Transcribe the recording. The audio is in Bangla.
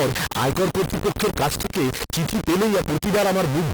আয়কর কর্তৃপক্ষের কাছ থেকে চিঠি পেলেই প্রতিবার আমার বুক